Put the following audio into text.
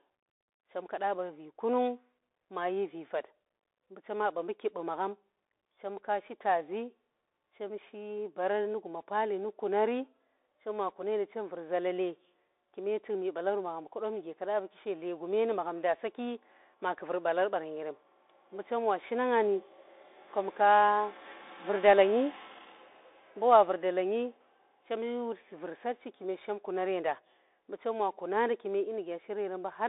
Chem ka da ba ri kunung ma yi vi vat mbu chema ba mbu kib bu magham chem ka shi taazi, chem shi barari nu guma paali nu kunari mbu chem wa kuna yenda chem vur zolala kuma tukmi bolar bu magham kedam nyemaka da baaki she dle gume nu magham da saki maku vur balar baran yerem. mbu chem wa shi na nga ni kona ka vur dalangi, mbu wa vur dalangi chem yi wut vur saarchi kune shem kunar yenda mbu chem wa kuna nda kune dyi nu gya shiran yeren mbu har